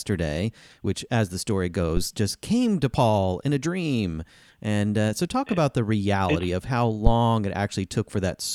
yesterday, which, as the story goes, just came to Paul in a dream. And uh, so, talk about the reality of how long it actually took for that